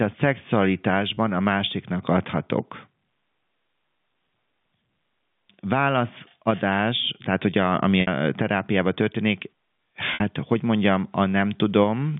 a szexualitásban a másiknak adhatok? Válaszadás, tehát hogy a, ami a terápiában történik, hát hogy mondjam, a nem tudomtól